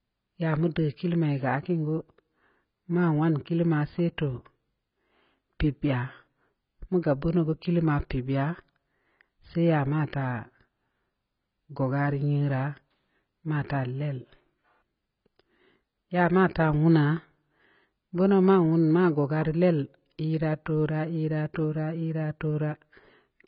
ya muduh kill mə ga akin gue ga akin gue ma wan kii lii ma sai toh pəpə ya muga bunugue kii lii ma pəbəya sa'ay ya mata go gari nyera mata ləl ya mata wuna buuna mə ii ra tu ra-ii ra-ii ra tura